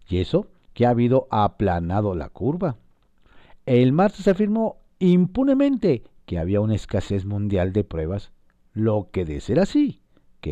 Y eso que ha habido aplanado la curva. El martes afirmó impunemente que había una escasez mundial de pruebas, lo que de ser así